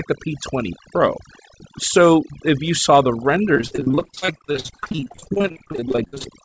the P20 Pro. So if you saw the renders, it looks like this P20, like this